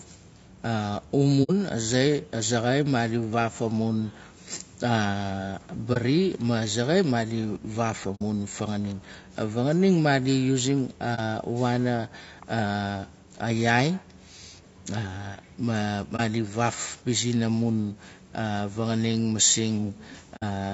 umun. Azaxai maadi vaaf amun bari. Ma axaxai maadi vaaf amun fanganing. A vanganing maadi yusim a waana yaai. ma maadi vaaf pizin amun fanganing sin